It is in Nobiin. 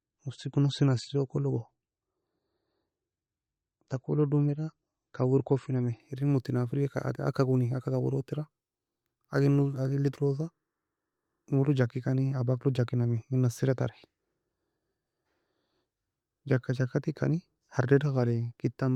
Man nussi nassikologo, takolog domida, kawir koffinami, erin mottina'nga fergaika ageka ageka koni agka kawirotera, ageen nu- ageila edrosa, inoro jakkikani, abak log jakkinami, in nassira teri, jakka jakka tikani, hardeda faliy, ketta